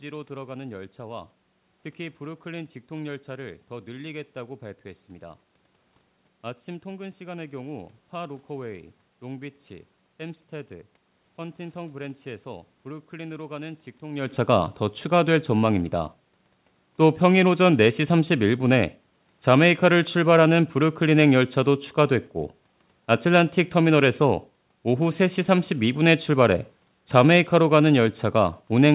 들어가는 열차와 특히 브루클린 직통 열차를 더 늘리겠다고 발표했습니다. 아침 통근 시간의 경우 파 로커웨이, 롱비치, 햄스테드, 헌틴턴 브랜치에서 브루클린으로 가는 직통 열차가 더 추가될 전망입니다. 또 평일 오전 4시 31분에 자메이카를 출발하는 브루클린행 열차도 추가됐고 아틀란틱 터미널에서 오후 3시 32분에 출발해 자메이카로 가는 열차가